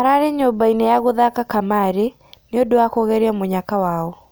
Mararĩ nyũmbainĩ ya gũthaka kamarĩ, nĩũndũ wa kũgeria mũnyaka wao.